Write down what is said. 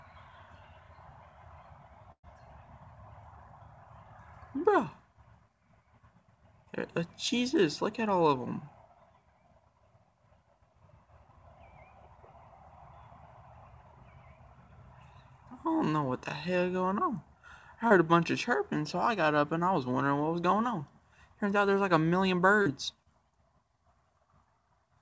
Bruh. Uh, Jesus, look at all of them. I don't know what the hell going on. I heard a bunch of chirping, so I got up and I was wondering what was going on. Turns out there's like a million birds.